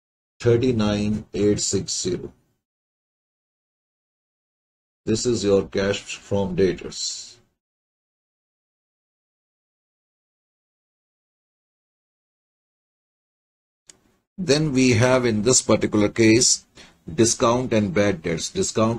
39860. This is your cash from debtors. Then we have in this particular case, discount and bad debts. Discount